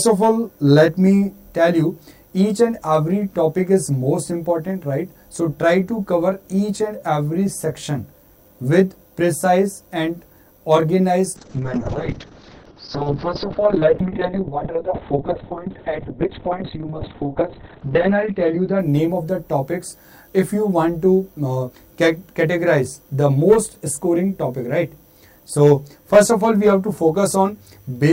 of all, let me tell you each and every topic is most important, right? So try to cover each and every section with precise and organized manner, right? So first of all, let me tell you what are the focus point, at which points you must focus. Then I'll tell you the name of the topics if you want to uh, categorize the most scoring topic, right? So first of all, we have to focus on